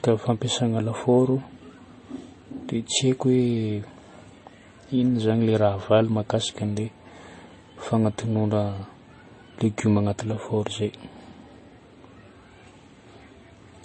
fampiasagna lafaoro, dia tsy haiko hoe inona zagny ilay raha avaly mahakasika an'ilay fagnatonoana legioma agnaty lafaoro zay.